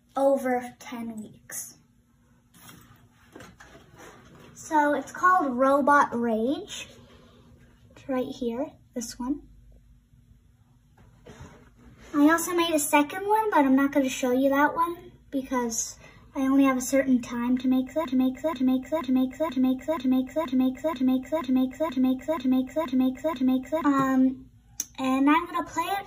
over 10 weeks. So it's called Robot Rage. It's right here, this one. I also made a second one, but I'm not going to show you that one because I only have a certain time to make this. Um, and I'm gonna play it